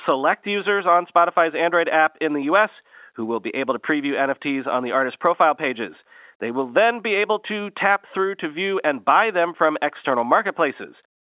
select users on Spotify's Android app in the US who will be able to preview NFTs on the artist profile pages. They will then be able to tap through to view and buy them from external marketplaces.